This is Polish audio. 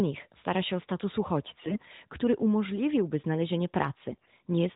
nich stara się o status uchodźcy, który umożliwiłby znalezienie pracy. Nie jest